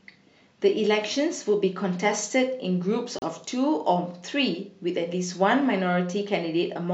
the elections would be contested in groups of two or three with at least one minority candidate among